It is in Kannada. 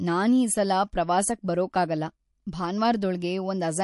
ನಾನ್ ಈ ಸಲ ಪ್ರವಾಸಕ್‌ ಬರೋಕಾಗಲ್ಲ. ಭಾನ್ವಾರ್‌ದೊಳ್ಗೆ ಒಂದ್